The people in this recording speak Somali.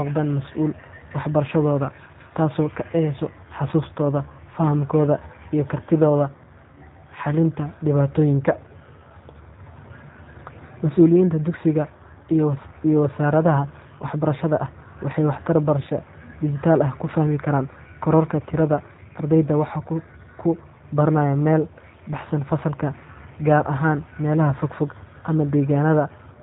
noqdaan masuul waxbarashadooda, taas oo kobcinaysa xasuustooda, fahamkooda, iyo kartidooda xalinta dhibaatooyinka. Mas’uuliyiinta dugsiyada iyo wasaaradaha waxbarashada waxay waxtarka barashada dhijitaalka ah ku fahmi karaan kororka tirada ardayda wax ku baranaya meel ka baxsan fasalka, gaar ahaan meelaha fog fog ama deegaannada